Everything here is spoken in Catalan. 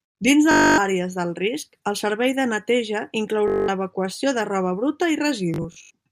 Dins de àrees d'alt risc, el servei de neteja inclourà l'evacuació de roba bruta i residus.